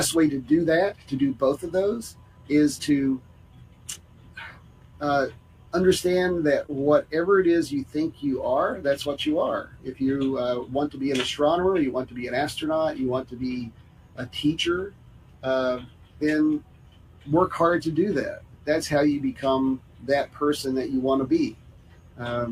way to do that, to do both of those, is to uh, understand that whatever it is you think you are, that's what you are. If you uh, want to be an astronomer, you want to be an astronaut, you want to be a teacher, uh, then work hard to do that. That's how you become that person that you want to be. Um,